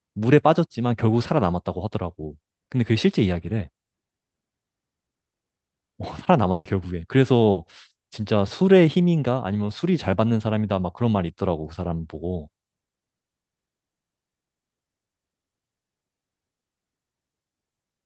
물에 빠졌지만 결국 살아남았다고 하더라고. 근데 그게 실제 이야기래. 어, 살아남았대, 결국에. 그래서 진짜 술의 힘인가? 아니면 술이 잘 받는 사람이다. 막 그런 말이 있더라고, 그 사람 보고.